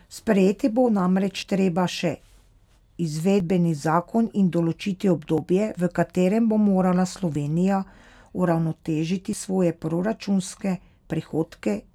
Sprejeti bo namreč treba še izvedbeni zakon in določiti obdobje, v katerem bo morala Slovenija uravnotežiti svoje proračunske prihodke